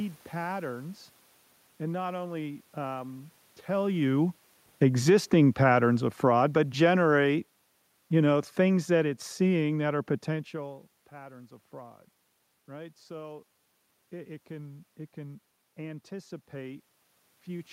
patterns and not only um, tell you existing patterns of fraud, but generate you know things that it's seeing that are potential patterns of fraud, right? So it, it can it can anticipate future